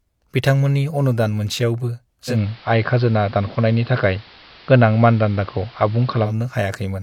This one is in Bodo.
बिथांमोननि अनुदान मोनसेयावबो, जों आय-खाजोना दानख'नायनि थाखाय गोनां मानदान्दाखौ आबुं खालामनो हायाखैमोन।